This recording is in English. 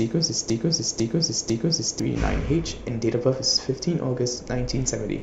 sequence three nine H and Date of birth IS fifteen August nineteen seventy